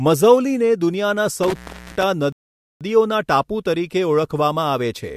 મઝૌલીને દુનિયાના મોટા નદીઓના ટાપુ તરીકે ઓળખવામાં આવે છે.